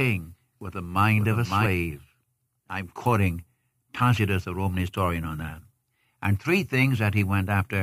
king with the mind of a slave. I'm quoting Tacitus, the Roman historian, on that. And three things that he went after